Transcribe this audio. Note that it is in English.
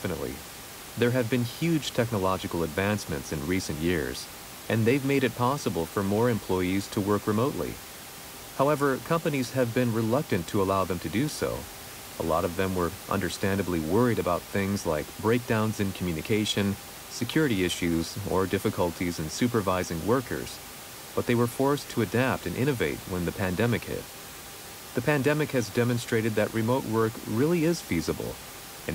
definitely. There have been huge technological advancements in recent years, and they've made it possible for more employees to work remotely. However, companies have been reluctant to allow them to do so. A lot of them were understandably worried about things like breakdowns in communication, security issues, or difficulties in supervising workers, but they were forced to adapt and innovate when the pandemic hit. The pandemic has demonstrated that remote work really is feasible, and